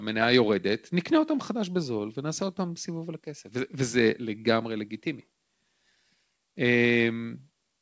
המניה יורדת, נקנה אותם חדש בזול ונעשה עוד פעם סיבוב על הכסף, וזה, וזה לגמרי לגיטימי. אה,